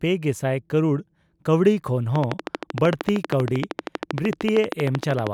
ᱯᱮ ᱜᱮᱥᱟᱭ ᱠᱟᱨᱩᱲ ᱠᱟᱣᱰᱤ ᱠᱷᱚᱱ ᱦᱚᱸ ᱵᱟᱹᱲᱛᱤ ᱠᱟᱹᱣᱰᱤ ᱵᱨᱤᱛᱤᱭ ᱮᱢ ᱪᱟᱞᱟᱣᱟ